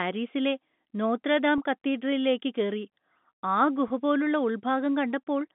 പാരീസിലെ Notre Dame കത്തീഡ്രലിലേക്ക് കേറി, ആ ഗുഹ പോലുള്ള ഉള്‍ഭാഗം കണ്ടപ്പോൾ